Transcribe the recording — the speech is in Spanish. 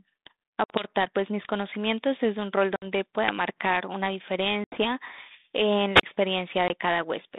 aportar pues mis conocimientos desde un rol donde pueda marcar una diferencia en experiencia de cada huésped.